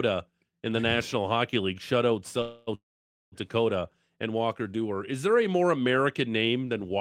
in the National Hockey League, shut out South Dakota and Walker Duehr. Is there a more American name than